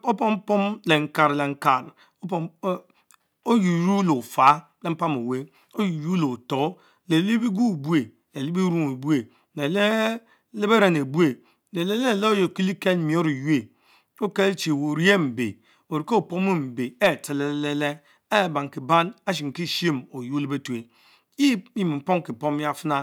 opom Pom lee nkarr le karry oynoynor le afah be mpam over, oynoquorr le otor le liebiegun ebue lete bierung ebuch leleh beren abuch, leleh-le-leh ayie on kieliekel nuor eqweta Okeleli well one henh mbe oriekie opomun mbe chh selele-le-leh, ehh banki ban alana Shimkieshim oquo le betweh, tea mi pomkie pomo. ygrafina